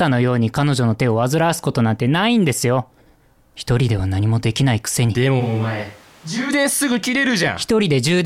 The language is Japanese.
たのように彼女の手を煩わすことなんてないんですよ。一人では何もできないくせに。でもお前、充電すぐ切れるじゃん。一人で充